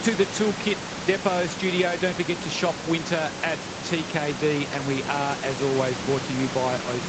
to the Toolkit Depot studio. Don't forget to shop winter at TKD. And we are, as always, brought to you by